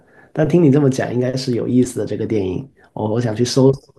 但听你这么讲，应该是有意思的这个电影，我我想去搜。